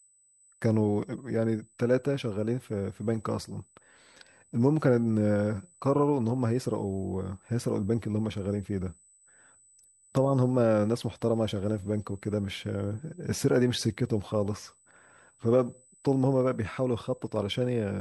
كانوا يعني ثلاثة شغالين في في بنك أصلا المهم كان آه، قرروا إن هم هيسرقوا آه، هيسرقوا البنك اللي هم شغالين فيه ده طبعا هم ناس محترمة شغالين في بنك وكده مش السرقة دي مش سكتهم خالص فبقى طول ما هم بقى بيحاولوا يخططوا علشان ي-